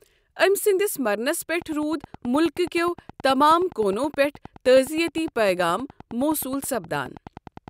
أمۍ سٕنٛدِس مرنَس پٮ۪ٹھ روُدِ مُلكہٕ كیو تمام كوٗنو پٮ۪ٹھہٕ تعزیتی پیغام موصوُل سپدان ۔